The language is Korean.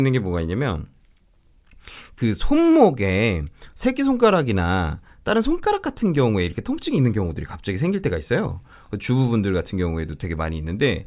게 뭐가 있냐면 그 손목에 새끼손가락이나 다른 손가락 같은 경우에 이렇게 통증이 있는 경우들이 갑자기 생길 때가 있어요. 그 주부분들 같은 경우에도 되게 많이 있는데